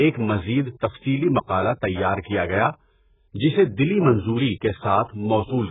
ایک مزید تفصیلی مقالہ تیار کیا گیا، جسے 'دلی منظوری' کے ساتھ موصول